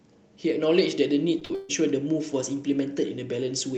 he acknowledged that the need to ensure the move was implemented in a balanced